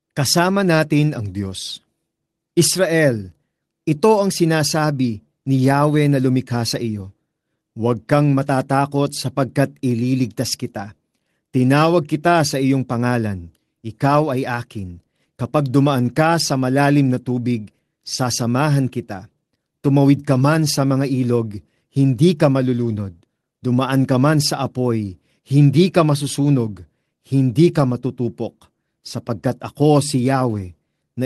Kasama natin ang Diyos. Israel, ito ang sinasabi ni Yahweh na lumikha sa iyo. Huwag kang matatakot sapagkat ililigtas kita. Tinawag kita sa iyong pangalan. Ikaw ay akin. Kapag dumaan ka sa malalim na tubig, sasamahan kita. Tumawid ka man sa mga ilog, hindi ka malulunod. Dumaan ka man sa apoy, hindi ka masusunog, hindi ka matutupok sapagkat ako si Yahweh na